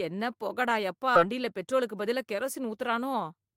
என்ன புகை டா யப்பா! வண்டியில பெட்ரோலுக்கு பதிலா கிரோசின் ஊத்துரானோ!